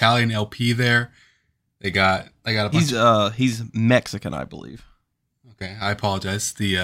Italian LP there. They got they got a bunch. He's uh he's Mexican, I believe. Okay, I apologize. The